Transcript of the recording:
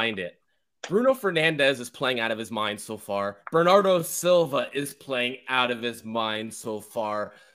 it. Bruno Fernandes is playing out of his mind so far. Bernardo Silva is playing out of his mind so far.